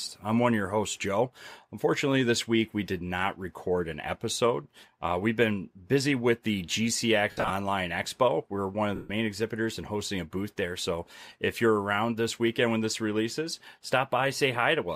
I'm one of your hosts, Joe. Unfortunately, this week we did not record an episode. Uh, we've been busy with the GCX Online Expo. We're one of main exhibitors and hosting a booth there. So if you're around this weekend when this releases, stop by, say hi to